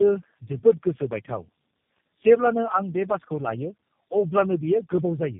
जोबोद गोसो बायथाव! जेब्लानो आं बे बासखौ लायो, अब्लानो बेयो गोबाव जायो।